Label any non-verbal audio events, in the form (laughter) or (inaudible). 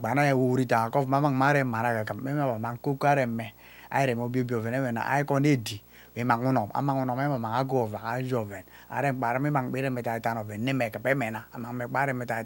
mami egugum-ke ovum abe-na mang koko aremme, ari-remi obie obie ovem mea-na ari koni ẽdi we-imani unom, amahi unomehwe amongha gea ovak amangha ashi oven (hesitation) amangha inkpa-ruma arem edaidan oven nne-me eagupame eweh-nah. Amang mme kpa arem edaidam